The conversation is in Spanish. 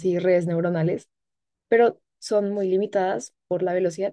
y redes neuronales, pero son muy limitadas por la velocidad